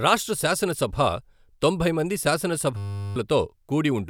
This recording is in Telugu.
రాష్ట్ర శాసనసభ తొంభై మంది శాసనసభ సభ్యులతో కూడి